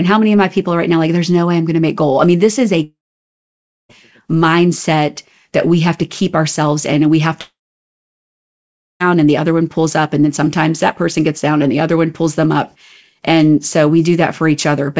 and how many of my people right now like, there's no way I'm going to make goal. I mean, this is a mindset that we have to keep ourselves in and we have to down and the other one pulls up. And then sometimes that person gets down and the other one pulls them up. And so we do that for each other. But